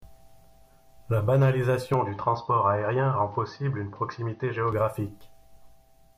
La banalisation du transport aérien rend possible une proximité géographique.